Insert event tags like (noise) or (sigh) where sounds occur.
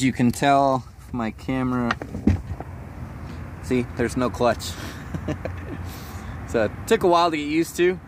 you can tell, my camera See, there's no clutch. (laughs) so it took a while to get used to,